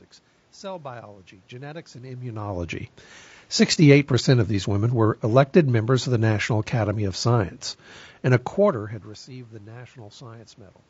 cell biology, genetics, and immunology. 68% of these women were elected members of the National Academy of Science, and a quarter had received the National Science Medal.